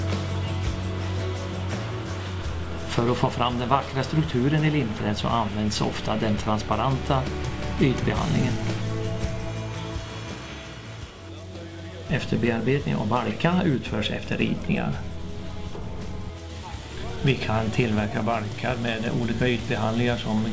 För att få fram den vackra strukturen i linträet så används ofta den transparenta ytbehandlingen. Efterbearbetning av balkarna utförs efter ritningar. Vi kan tillverka balkar med olika ytbehandlingar som